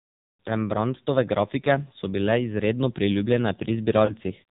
Rembrandtove grafike so bile izredno priljubljene pri zbiralcih.